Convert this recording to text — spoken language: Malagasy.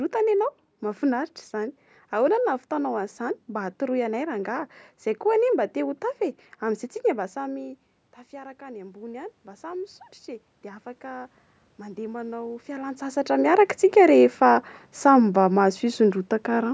fisondrotana enao. Mahafinaritra izany! Ahoana ny nahavitanao an'izany? Mba atoroy anay rangaha a! Zay koa anie mba te ho tafa e. Amin'izay tsika mba samy tafiaraka any ambony any, mba samy misondritra e! De afaka mandeha manao fialan-tsasatra miaraka tsika refa samy mba mahazo fisondrotan-karama.